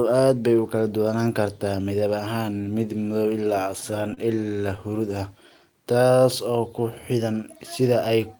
aad bay u kala duwanaan kartaa midab ahaan, min madow ilaa casaan ilaa huruud ah, taas oo ku xidhan sida ay